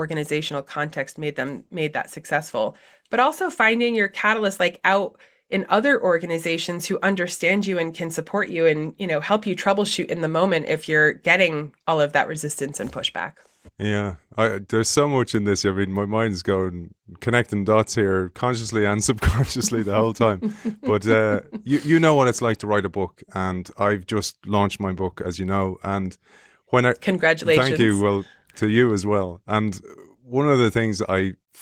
organizational context made them made that successful? But also finding your catalyst like out in other organizations who understand you and can support you and, you know, help you troubleshoot in the moment if you're getting all of that resistance and pushback. Yeah, I, there's so much in this. I mean, my mind's going connecting dots here, consciously and subconsciously, the whole time. but uh, you you know what it's like to write a book, and I've just launched my book, as you know. And when I congratulations, thank you. Well, to you as well. And one of the things I